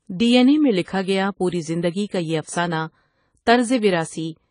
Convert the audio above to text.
D N A میں لکھا گیا پوری زندگی کا یہ افسانہ طرز وراثی